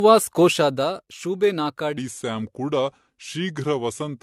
ಸ್ಕೋಷಾದ Shubenacadie Sam ಕೂಡ ಶೀಘ್ರ ವಸಂತದ